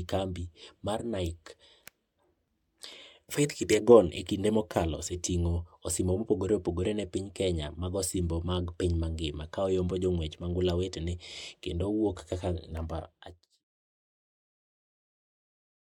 kambi mar Nike Faith Kipyegon e kinde mokalo osetingo osimbo mopogre opogre ne piny kenya mago osimbo mag piny ma ngima ka oyombo jonguech wete ne kendo owuok kaka namba achiel kata namba mokuongo.